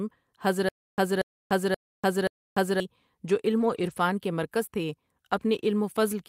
حضرت جو علم وعرفان کے مرکز تھے اپنے علم وفضل